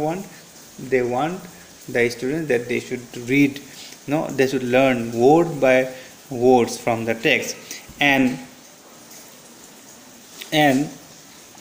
want they want the students that they should read no they should learn word by words from the text and and